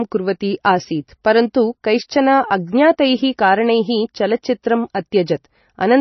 कुर्वती आसीत्, परन्तु कैश्चन अज्ञातैः कारणैः चलच्चित्रम् अत्यजत्,